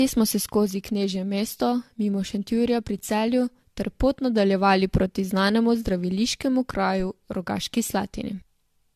smo se skozi Knežje mesto, mimo Šentjurja pri Celju ter pot nadaljevali proti znanemu zdraviliškemu kraju, Rogaški Slatini.